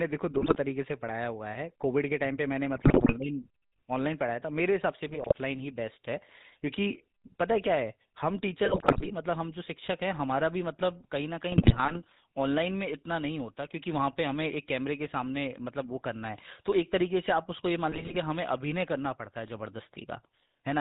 देखो दोनों तरीके से पढ़ाया हुआ है कोविड के टाइम पे मैंने मतलब ऑनलाइन ऑनलाइन पढ़ाया था मेरे हिसाब से भी ऑफलाइन ही बेस्ट है क्योंकि पता है क्या है हम टीचरों का भी मतलब हम जो शिक्षक हैं हमारा भी मतलब कहीं ना कहीं ध्यान ऑनलाइन में इतना नहीं होता क्योंकि वहां पे हमें एक कैमरे के सामने मतलब वो करना है तो एक तरीके से आप उसको ये मान लीजिए कि हमें अभिनय करना पड़ता है जबरदस्ती का है ना